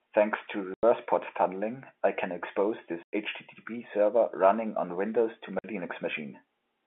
Thanks to reverse port tunneling, I can expose this HTTP server running on Windows to my Linux machine.